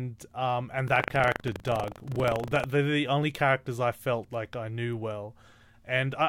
um and that character Doug well. That they're the only characters I felt like I knew well. And I,